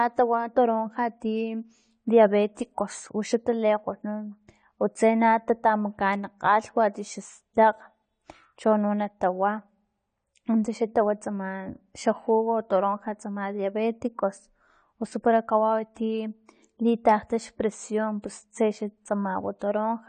tawa toronja ti diabeticos uxa talikgotnun u tse na tatamakaan kgalhwat xastakg chono natawa nuntsa xa tawa xa jugo de toronja tsama diabeticos usupara kawau li- litakta xpresion pius tse xan tsama wa toronja